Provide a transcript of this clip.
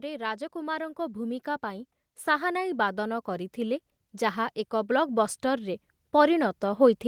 ରାଜକୁମାରଙ୍କ ଭୂମିକା ପାଇଁ ଶାହାନାଈ ବାଦନ କରିଥିଲେ ଯାହା ଏକ ବ୍ଲକ୍‍ବଷ୍ଟର୍‍‍ରେ ପରିଣତ ହୋଇଥିଲା